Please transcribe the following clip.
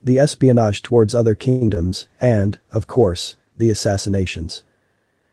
the espionage towards other kingdoms, and, of course, the assassinations.